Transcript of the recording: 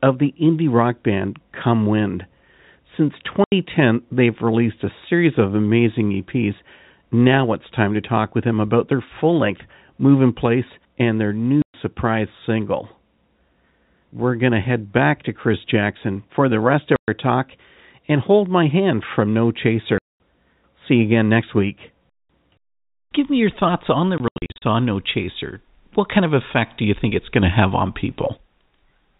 of the indie rock band Come Wind. Since 2010, they've released a series of amazing EPs. Now it's time to talk with them about their full length Move in Place and their new surprise single. We're going to head back to Chris Jackson for the rest of our talk and Hold My Hand from No Chaser. See you again next week. Give me your thoughts on the release on No Chaser what kind of effect do you think it's going to have on people?